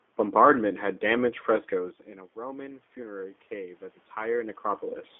bombardment had damaged frescoes in a Roman funerary cave at the Tyre Necropolis.